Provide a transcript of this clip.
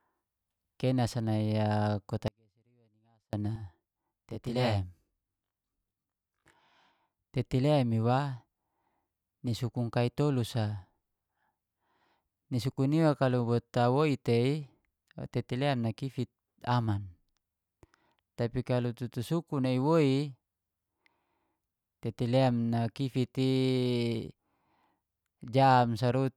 Kena sa a wo kota ngasan tete lem, tete lem iwa ni sukun kai tolu sa. Ni sukun iwa kalu bot tawoi tei. Tete len nakifit aman, tapi kalau tutu sukun na iwoi tete lem nakifit i jam sa,